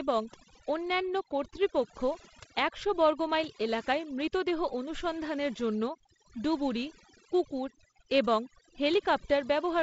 এবং অন্যান্য কর্তৃপক্ষ একশো বর্গমাইল এলাকায় মৃতদেহ অনুসন্ধানের জন্য ডুবুরি, কুকুর এবং হেলিকপ্টার ব্যবহার